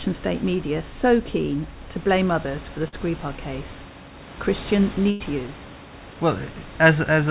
state media so keen to blame others for the Skripal case? Cristian Nitoiu. Well, as, as